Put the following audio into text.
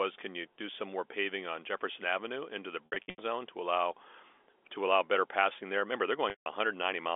was, "Can you do some more paving on Jefferson Avenue into the braking zone to allow to allow better passing there?" Remember, they're going 190 mile